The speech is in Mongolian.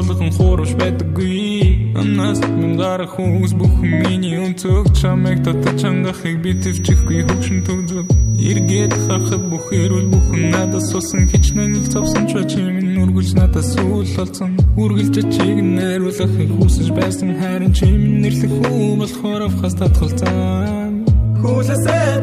болгон хуурамч байдаггүй Амнаас минь гарах хүмүүс бүхэн миний өнцөг чамайг татаж чангахыг би төвчихгүй хөвшин төгзөв Иргэд харахад бүх эрүүл бүхэн надаас сулсан хичнээн их завсан ч чимийн нүргэлж надаас үл болсон Үргэлж чиг нэрвлэхийг хүсэж байсан харин чимийн нэрлэх хүү болохоор авхас татгалцаан Хүлээсээ